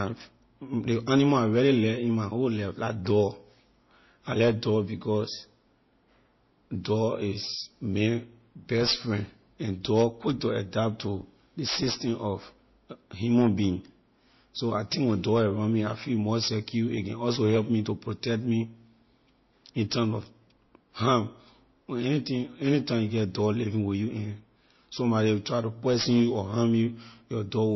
ley animal I really like in my whole life la dog I like dog because dog is man best friend and dog quick to adapt to ley system of human being so I think when dog around me I feel more secure a can also help me to protect me in time of harm when anything anytime you get dog living with you and somebody try to poison you or harm you, your dog